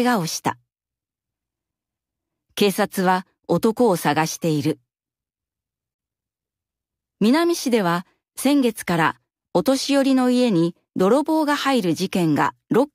我をした。警察は男を探している。南市では先月からお年寄りの家に泥棒が入る事件が6